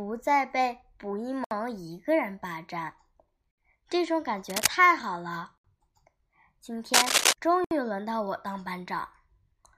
不再被卜一萌一个人霸占，这种感觉太好了。今天终于轮到我当班长。